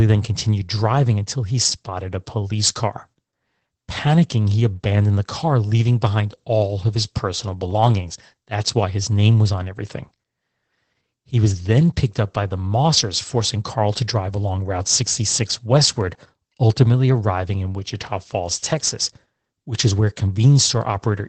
then continued driving until he spotted a police car. Panicking, he abandoned the car, leaving behind all of his personal belongings. That's why his name was on everything. He was then picked up by the Mossers, forcing Carl to drive along Route 66 westward ultimately arriving in Wichita Falls, Texas, which is where convenience store operator